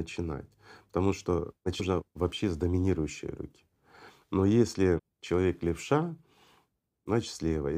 начинать. Потому что начинать нужно вообще с доминирующей руки. Но если человек левша, значит слева.